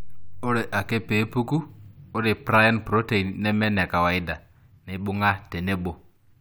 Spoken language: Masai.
Ore ake peepuku, Ore prion protein neme nekawaida ,neibunga tenebo.